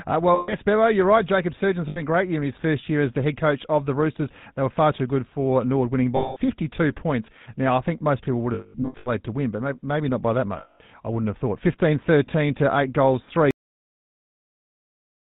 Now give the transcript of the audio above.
Uh, well, yes, Bevo, you're right. Jacob Surjan's a great year in his first year as the head coach of the Roosters. They were far too good for Nord, winning by 52 points. Now, I think most people would have picked North Adelaide to win, but maybe not by that much. I wouldn't have thought. 15 13 to 8 goals, 3.